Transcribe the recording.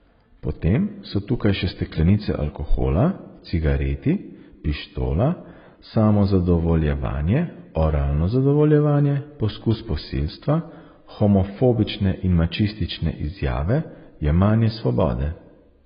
Potem so tukaj še steklenice alkohola, cigareti, pištola, samozadovoljevanje, oralno zadovoljevanje, poskus posilstva, homofobične in mačistične izjave, jemanje svobode.